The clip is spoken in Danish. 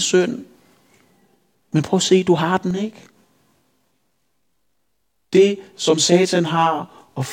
synd. Men prøv at se, du har den ikke. Det, som Satan har at